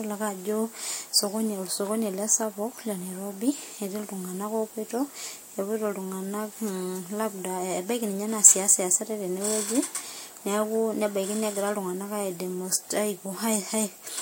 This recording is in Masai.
ake ajo osokoni ele sapuk le Nairobi, ketii iltung'anak opoito, epoito iltung'anak labda ebaiki ninye naa siasa eesitai tenewueji, neeku nebaiki negira iltung'anak